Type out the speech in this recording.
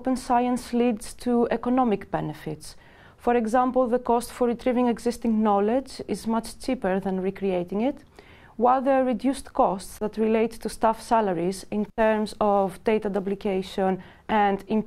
open science leads to economic benefits. For example, the cost for retrieving existing knowledge is much cheaper than recreating it, while there are reduced costs that relate to staff salaries in terms of data duplication and